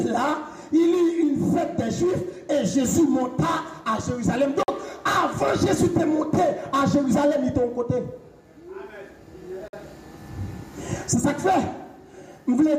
cela, il y eu une fête des Juifs et Jésus monta à Jérusalem. Donc avant Jésus était monté à Jérusalem, il était au côté. C'est ça que fait. Vous voulez